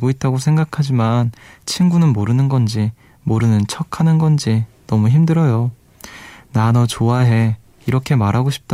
있다고 생각하지만 친구는 모르는 건지 모르는 척하는 건지 너무 힘들어요. 나 너 좋아해 이렇게 말하고